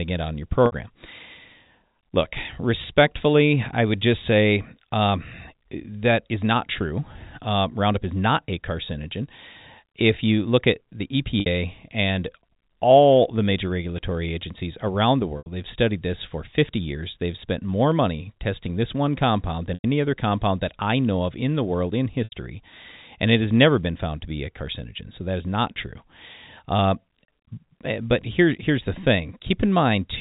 it on your program. Look, respectfully, I would just say um, that is not true. Um, Roundup is not a carcinogen. If you look at the EPA and all the major regulatory agencies around the world. They've studied this for 50 years. They've spent more money testing this one compound than any other compound that I know of in the world in history. And it has never been found to be a carcinogen. So that is not true. Uh, eh, but here, here's the thing keep in mind,